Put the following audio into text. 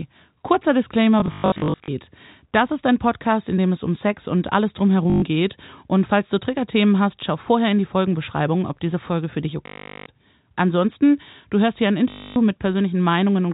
kurzer Disclaimer, bevor es losgeht. Das ist ein Podcast, in dem es um Sex und alles drumherum geht. Und falls du Triggerthemen hast, schau vorher in die Folgenbeschreibung, ob diese Folge für dich okay ist. Ansonsten, du hörst hier ein Interview mit persönlichen Meinungen und